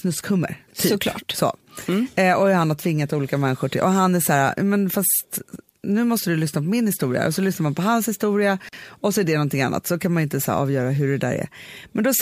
snuskhummer. Typ. Såklart. Så. Mm. Eh, och han har tvingat olika människor till, och han är så här, men fast nu måste du lyssna på min historia och så lyssnar man på hans historia och så är det någonting annat. Så kan man inte så avgöra hur det där är. Men då